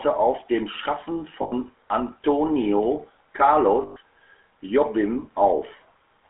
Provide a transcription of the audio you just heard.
auf dem Schaffen von Antônio Carlos Jobim auf.